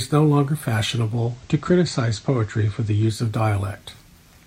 is no longer fashionable to criticise poetry for the use of dialect.